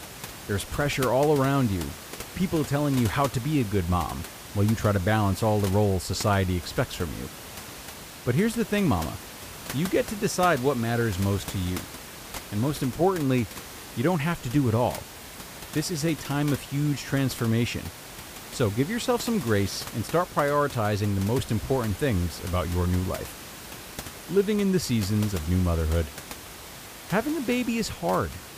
There's pressure all around you people telling you how to be a good mom while you try to balance all the roles society expects from you. But here's the thing, Mama you get to decide what matters most to you. And most importantly, you don't have to do it all. This is a time of huge transformation. So give yourself some grace and start prioritizing the most important things about your new life. Living in the seasons of new motherhood. Having a baby is hard.